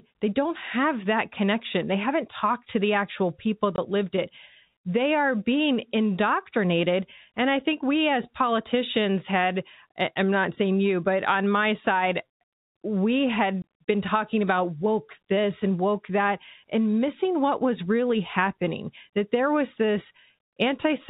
they don't have that connection. They haven't talked to the actual people that lived it. They are being indoctrinated. And I think we as politicians had, I'm not saying you, but on my side, we had been talking about woke this and woke that and missing what was really happening, that there was this anti